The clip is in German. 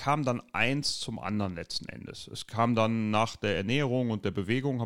kam dann eins zum anderen letzten Endes. Es kam dann nach der Ernährung und der Bewegung, habe